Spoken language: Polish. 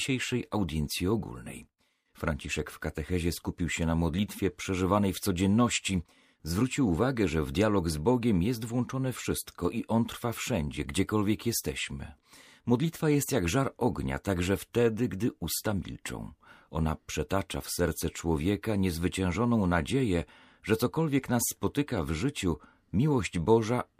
dzisiejszej audiencji ogólnej. Franciszek w katechezie skupił się na modlitwie przeżywanej w codzienności. Zwrócił uwagę, że w dialog z Bogiem jest włączone wszystko i on trwa wszędzie, gdziekolwiek jesteśmy. Modlitwa jest jak żar ognia, także wtedy, gdy usta milczą. Ona przetacza w serce człowieka niezwyciężoną nadzieję, że cokolwiek nas spotyka w życiu, miłość Boża